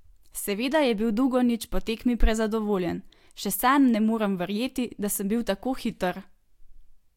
Seveda je bil Dugonjić po tekmi prezadovoljen: "Še sam ne morem verjeti, da sem bil tako hiter.